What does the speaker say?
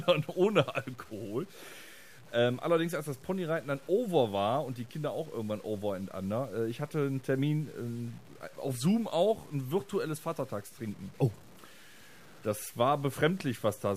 ohne Alkohol. Ähm, allerdings, als das Ponyreiten dann over war und die Kinder auch irgendwann over and under, äh, ich hatte einen Termin äh, auf Zoom auch, ein virtuelles Vatertagstrinken. Oh. Das war befremdlich, was da